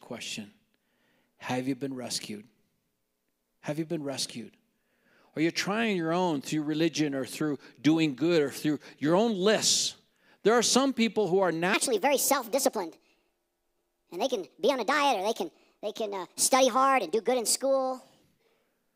question Have you been rescued? Have you been rescued? Are you trying your own through religion or through doing good or through your own lists? There are some people who are naturally very self disciplined and they can be on a diet or they can, they can uh, study hard and do good in school,